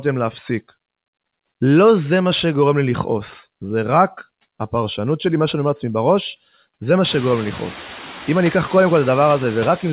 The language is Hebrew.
להם להפסיק. לא זה מה שגורם לי לכעוס, זה רק הפרשנות שלי, מה שאני אומר לעצמי בראש, זה מה שגורם לי לכעוס. אם אני אקח קודם כל את הדבר הזה, ורק אם